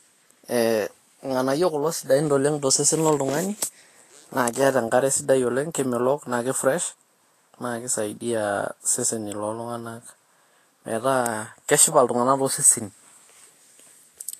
Ilng'anayio kulo sidain oleng tosesen loltng'ani, naa keata enkare sidai oleng, kemelok naa kefresh, naa keisaidia iseseni loltung'ana metaa keshipa iltung'ana too seseni.